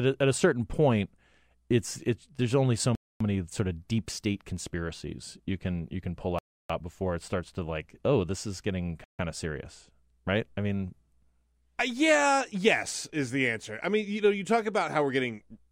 a, at a certain point, it's it's there's only so many sort of deep state conspiracies you can you can pull out before it starts to like oh this is getting kind of serious right I mean uh, yeah yes is the answer I mean you know you talk about how we're getting